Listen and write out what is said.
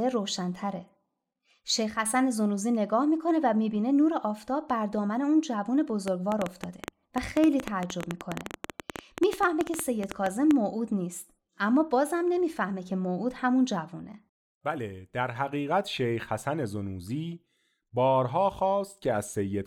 روشنتره. شیخ حسن زنوزی نگاه میکنه و میبینه نور آفتاب بر دامن اون جوون بزرگوار افتاده و خیلی تعجب میکنه. میفهمه که سید کازم موعود نیست اما بازم نمیفهمه که موعود همون جوونه. بله در حقیقت شیخ حسن زنوزی بارها خواست که از سید